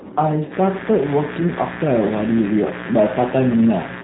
I started working after I O_R_D already what but I part time only lah